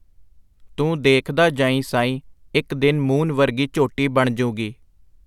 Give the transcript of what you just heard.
ਤੂੰ ਦੇਖਦਾ ਜਾਈਂ ਸਾਈਂ ਇੱਕ ਦਿਨ ਮੂਨ ਵਰਗੀ ਝੋਟੀ ਬਣਜੂਗੀ.